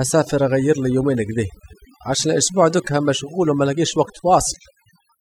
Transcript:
هسافر أغيرلي يومين اكده، عشان الأسبوع دوكه مشغول وملاجيش وقت واصل